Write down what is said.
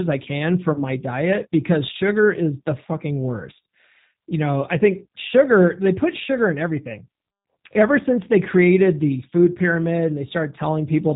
as i can from my diet because sugar is the fucking worst you know i think sugar they put sugar in everything ever since they created the food pyramid and they started telling people